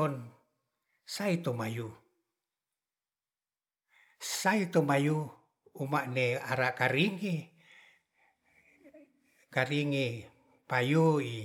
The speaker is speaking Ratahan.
saito mayu, saito mayu uma'ne ara karigi. karingi payui